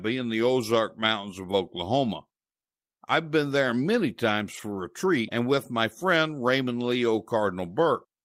in the Ozark Mountains of Oklahoma. I've been there many times for retreat and with my friend Raymond Leo Cardinal Burke.